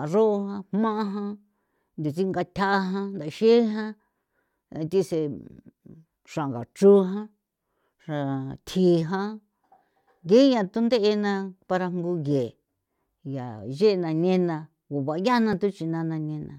aro jma jan ndatsinga tha jan ndaxen jan nya thi tse xranga tsujan xra tji jan nge ñan thunde'e na para nguye ya xena nena ko baya' na tuchina na nena.